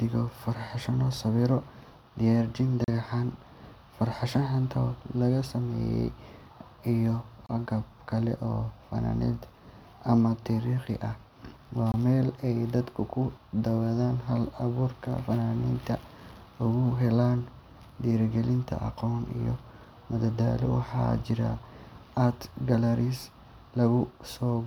farshaxanno, sawirro, rinjiyeyn, dhagaxaan farshaxan laga sameeyay, iyo agab kale oo faneed ama taariikhi ah. Waa meel ay dadku ku daawadaan hal-abuurka fannaaniinta, ugana helaan dhiirigelin, aqoon iyo madadaalo. Waxaa jira art galleries lagu soo